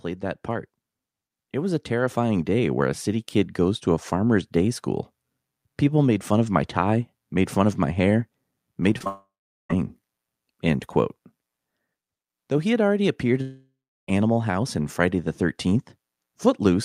played that part. It was a terrifying day where a city kid goes to a farmer's day school. People made fun of my tie, made fun of my hair, made fun thing. End quote. Though he had already appeared Animal House and Friday the 13th, Footloose